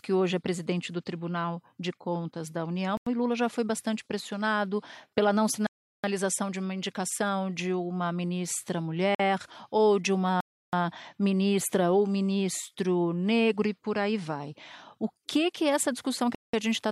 que hoje é presidente do Tribunal de Contas da União, e Lula já foi bastante pressionado pela não sinalização de uma indicação de uma ministra mulher ou de uma ministra ou ministro negro e por aí vai. O que que essa discussão que a gente está